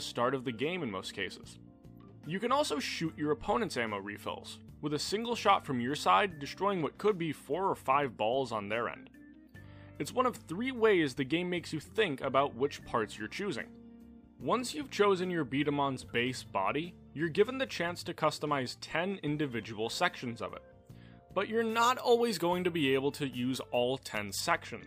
start of the game in most cases. You can also shoot your opponent's ammo refills, with a single shot from your side destroying what could be 4 or 5 balls on their end. It's one of three ways the game makes you think about which parts you're choosing. Once you've chosen your B-Daman's base body, you're given the chance to customize 10 individual sections of it. But you're not always going to be able to use all 10 sections,